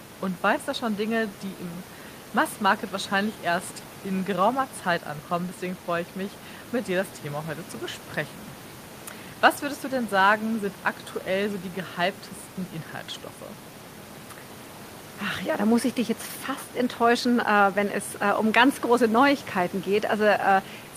und weißt da schon Dinge, die im Mass-Market wahrscheinlich erst in geraumer Zeit ankommen. Deswegen freue ich mich, mit dir das Thema heute zu besprechen. Was würdest du denn sagen, sind aktuell so die gehyptesten Inhaltsstoffe? Ach ja, da muss ich dich jetzt fast enttäuschen, äh, wenn es äh, um ganz große Neuigkeiten geht. Also äh,